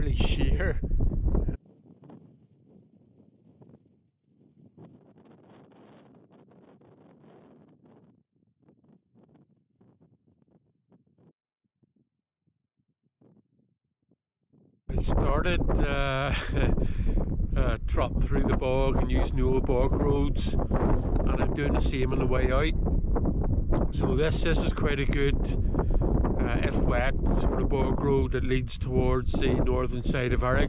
Nearly sheer. trot through the bog and use newer bog roads and I'm doing the same on the way out. So this, this is quite a good uh, if wet sort of bog road that leads towards the northern side of Errigal